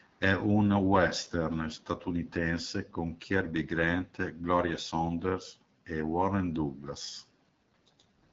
È un western statunitense con Kirby Grant, Gloria Saunders e Warren Douglas.